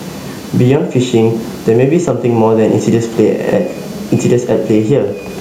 beyond phishing there may be something more than insidious insidious at play here